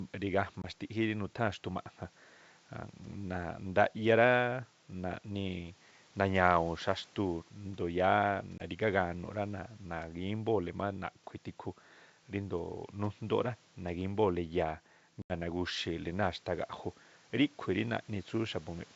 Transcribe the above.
rigajma̱ xtiꞌjí rí nutháa̱n xtu̱ma̱ꞌja̱n ndaꞌyá rá, naꞌnii̱ na̱ña̱wu̱u̱n xaxtuu̱, ndo yáá narígá ga̱nu̱ꞌ rá, nagímbóo̱le má naꞌkhui̱ tihuu. Ríndoo̱ nujndoo rá, nagímbóo̱le ya̱a̱ ngaa̱ nagu̱xi̱i̱le náa̱ xtagaꞌju, ríkhui̱ rí naꞌni tsú xa̱bu̱